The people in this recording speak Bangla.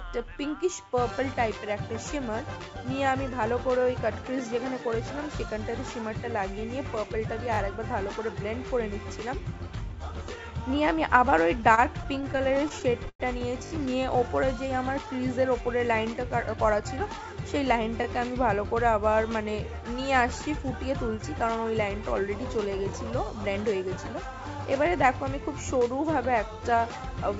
একটা পিঙ্কিশ পার্পল টাইপের একটা শিমার নিয়ে আমি ভালো করে ওই কাট ক্রিস যেখানে করেছিলাম সেখানটাতে শিমারটা লাগিয়ে নিয়ে পার্পলটা দিয়ে আরেকবার ভালো করে ব্লেন্ড করে নিচ্ছিলাম নিয়ে আমি আবার ওই ডার্ক পিঙ্ক কালারের শেডটা নিয়েছি নিয়ে ওপরে যে আমার ফ্রিজের ওপরে লাইনটা করা ছিল সেই লাইনটাকে আমি ভালো করে আবার মানে নিয়ে আসছি ফুটিয়ে তুলছি কারণ ওই লাইনটা অলরেডি চলে গেছিলো ব্র্যান্ড হয়ে গেছিলো এবারে দেখো আমি খুব সরুভাবে একটা